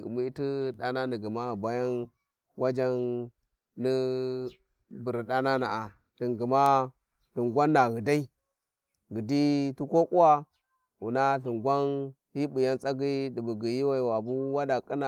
giis ti yan tsaggi ti ghi hi bayan Havajen ghi thin gms thin quan ko kying wung tsagyi di gwan na di bugyi umi fi ni Byra danans ilan ang ghidar, ghidi tikokuwa wuna ithingwan hi di bugyi yuuwai wabu wa khina